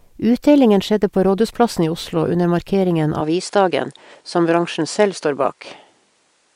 Utdelingen skjedde på Rådhusplassen i Oslo under markeringen Avisdagen, som bransjen selv står bak.